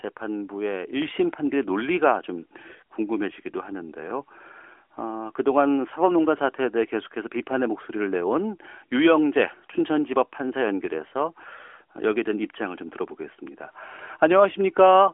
재판부의 1심 판결의 논리가 좀 궁금해지기도 하는데요. 어, 그동안 사법농단 사태에 대해 계속해서 비판의 목소리를 내온 유영재 춘천지법 판사 연결해서 여기에 대한 입장을 좀 들어보겠습니다. 안녕하십니까?